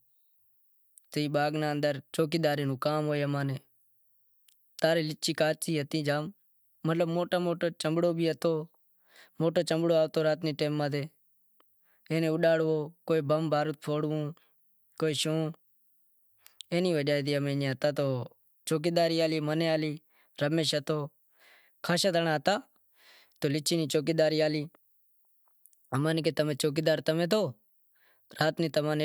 اینے باغ رے اندر چوکیدار روں کام ہوئے میں نے تارے جائوں مطلب موٹو موٹو چمڑو بھی ہتو رات رے ٹیم تے ائیے ناں اڈاڑو کوئی شوں، اینی وجہ تے امیں گیا ہتا خاشا جنڑا ہتا تو چوکیداری ہالی امیں کہے چوکیدار تمیں سو